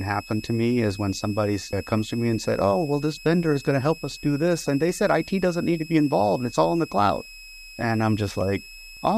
happen to me is when somebody uh, comes to me and said, "Oh, well, this vendor is going to help us do this," and they said IT doesn't need to be involved; it's all in the cloud. And I'm just like,